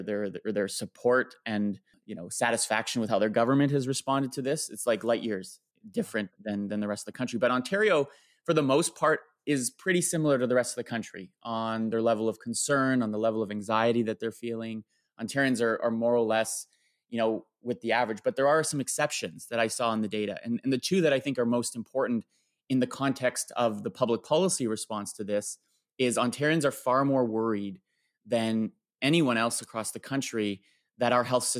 their their support and you know satisfaction with how their government has responded to this it's like light years different than than the rest of the country but ontario for the most part is pretty similar to the rest of the country on their level of concern on the level of anxiety that they're feeling ontarians are, are more or less you know with the average but there are some exceptions that i saw in the data and, and the two that i think are most important in the context of the public policy response to this is ontarians are far more worried than anyone else across the country that our health